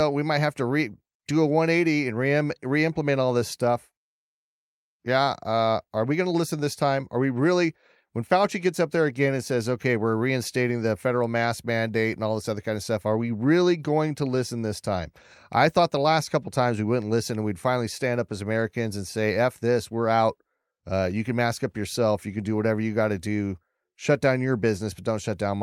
know, we might have to re- do a 180 and re- re-implement all this stuff." yeah, uh, are we going to listen this time? Are we really? When Fauci gets up there again and says, okay, we're reinstating the federal mask mandate and all this other kind of stuff, are we really going to listen this time? I thought the last couple times we wouldn't listen and we'd finally stand up as Americans and say, F this, we're out. Uh, you can mask up yourself. You can do whatever you got to do. Shut down your business, but don't shut down